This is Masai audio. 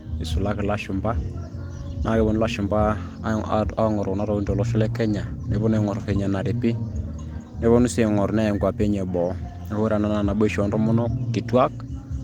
isulaki ilashumba naa keponu ilashumba aing'oru kuna tokitin tolosho le kenya neponu aing'orr venye eneripi neponu sii aing'orr neya inkuapi enye eboo neeku ore ena naa naboisho oontomonok kituak